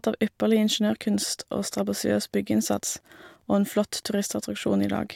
av ypperlig ingeniørkunst og strabasiøs byggeinnsats, og en flott turistattraksjon i dag.